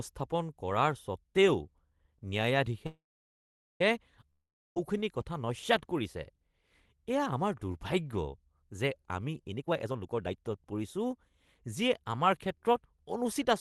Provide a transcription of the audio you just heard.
উপস্থাপন কৰাৰ সত্ত্বেও, ন্যায়াধীশে বহুখিনি কথা নস্যাৎ কৰিছে। এয়া আমাৰ দুৰ্ভাগ্য যে আমি এনেকুৱা এজন লোকৰ দায়িত্বত পৰিছো যিয়ে আমাৰ ক্ষেত্ৰত অনুচিত